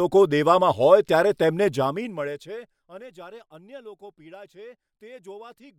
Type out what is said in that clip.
લોકો દેવામાં હોય ત્યારે તેમને જામીન મળે છે અને જ્યારે અન્ય લોકો પીડાય છે, તે જોવાથી